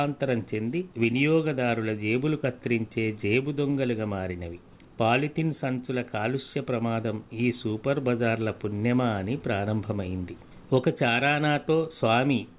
రూపాంతరం చెంది వినియోగదారుల జేబులు కత్తిరించే జేబు దొంగలుగా మారినవి పాలిథిన్ సంచుల కాలుష్య ప్రమాదం ఈ సూపర్ బజార్ల పుణ్యమా అని ప్రారంభమైంది ఒక చారానాతో స్వామి